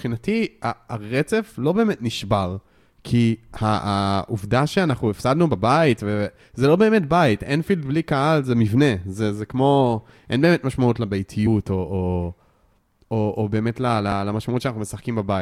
מבחינתי, הרצף לא באמת נשבר. כי העובדה שאנחנו הפסדנו בבית, זה לא באמת בית, אנפילד בלי קהל זה מבנה, זה, זה כמו, אין באמת משמעות לביתיות או, או, או, או באמת למשמעות שאנחנו משחקים בבית.